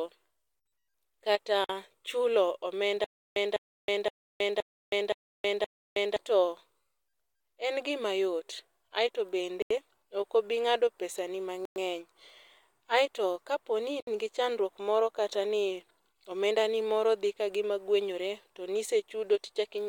kata chulo omenda Aeto en gima yot. Aeto bende ok obingádo pesa ni mangény. Aeto ka po ni in gi chandruok moro kata ni omenda ni moro dhi kagima gwenyore, to nisechudo tichak